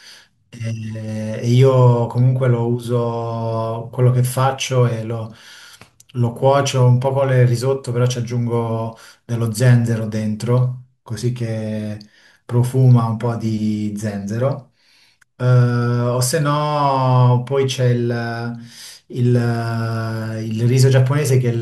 eh, e io comunque lo uso, quello che faccio e lo, lo cuocio un po' con il risotto, però ci aggiungo dello zenzero dentro, così che profuma un po' di zenzero. Eh, o se no, poi c'è il, il- il riso giapponese che è